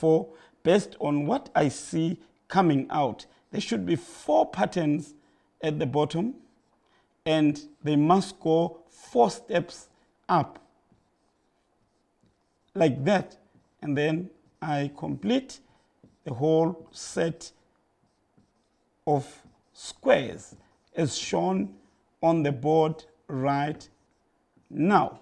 four based on what I see coming out. There should be four patterns at the bottom and they must go four steps up like that. And then I complete the whole set of squares as shown on the board right now.